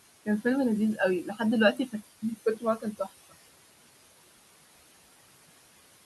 كان فيلم لذيذ قوي لحد دلوقتي فاكرين من كتر ما هو كان تحفة